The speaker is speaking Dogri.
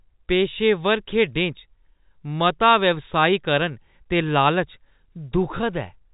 पेशेवर खेढें च मता व्यावसायीकरण ते लालच दुखद ऐ।